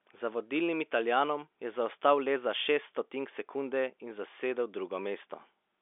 Za vodilnim Italijanom je zaostal le za šest stotink sekunde in zasedel drugo mesto.